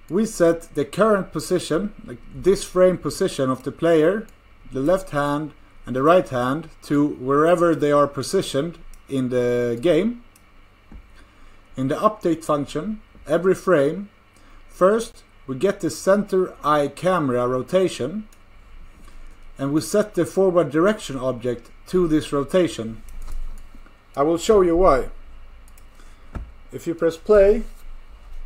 we set the current position, like this frame position of the player, the left hand and the right hand to wherever they are positioned in the game. In the update function, every frame, first we get the center eye camera rotation and we set the forward direction object to this rotation. I will show you why. If you press play,